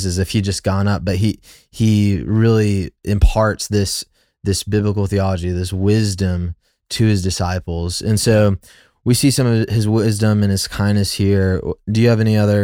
if he just gone up. But he he really imparts this this biblical theology, this wisdom to his disciples. And so we see some of his wisdom and his kindness here. Do you have any other